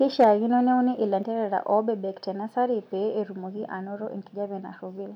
Keishaakino neuni ilanterera oobebek te nasari pee etumoki aanoto enkijape narropil.